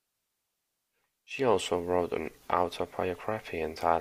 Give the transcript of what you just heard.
She also wrote an autobiography entitled